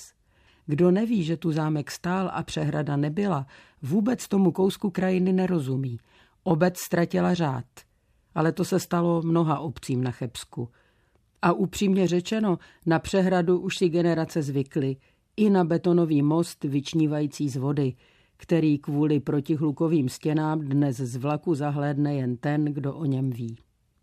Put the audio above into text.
Kdo neví, že tu zámek stál a přehrada nebyla, vůbec tomu kousku krajiny nerozumí. Obec ztratila řád. Ale to se stalo mnoha obcím na Chebsku – a upřímně řečeno, na přehradu už si generace zvykly. I na betonový most vyčnívající z vody, který kvůli protihlukovým stěnám dnes z vlaku zahlédne jen ten, kdo o něm ví.